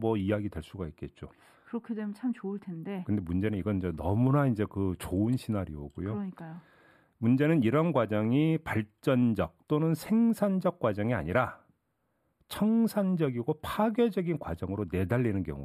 뭐 이야기 될 수가 있겠죠. 그렇게 되면 참 좋을 텐데. 근데 문제는 이건 이제 너무나 이제 그 좋은 시나리오고요. 그러니까요. 문제는 이런 과정이 발전적 또는 생산적 과정이 아니라 청산적이고 파괴적인 과정으로 내달리는 경우가